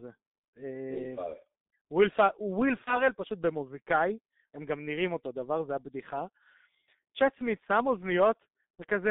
אה, וויל, פאר, וויל פארל פשוט במוזיקאי, הם גם נראים אותו דבר, זה הבדיחה. צ'אט סמית שם אוזניות, וכזה,